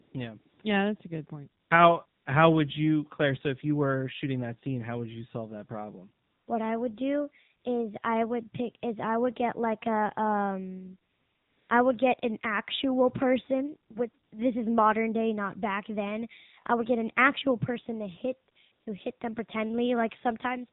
Yeah. Yeah, that's a good point. How how would you Claire, so if you were shooting that scene, how would you solve that problem? What I would do is I would pick is I would get like a um I would get an actual person with this is modern day, not back then. I would get an actual person to hit to hit them pretendly. Like sometimes